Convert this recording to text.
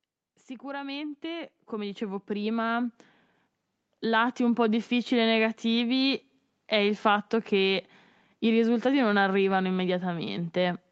Sicuramente, come dicevo prima, lati un po' difficili e negativi è il fatto che i risultati non arrivano immediatamente,